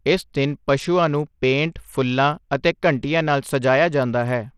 ਇਸ ਦਿਨ ਪਸ਼ੂਆਂ ਨੂੰ ਪੇਂਟ, ਫੁੱਲਾਂ ਅਤੇ ਘੰਟੀਆਂ ਨਾਲ ਸਜਾਇਆ ਜਾਂਦਾ ਹੈ।